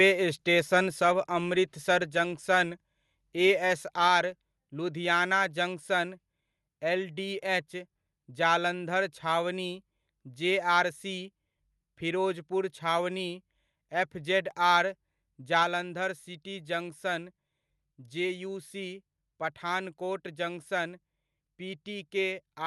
station सब Amritsar junction, ASR, Ludhiana junction, LDH, Jalandhar छावनी, JRC, Firozpur छावनी, FZR, Jalandhar city junction, JUC, Pathankot junction, PTK आ